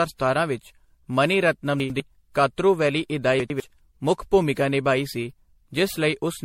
ਸਤਾਰਾਂ ਵਿੱਚ, ਮਨੀ ਰਤਨਮ ਦੀ ਕਾਤਰੂ ਵੇਲੀਇਦਾਈ ਵਿੱਚ ਮੁੱਖ ਭੂਮਿਕਾ ਨਿਭਾਈ ਸੀ, ਜਿਸ ਲਈ ਉਸ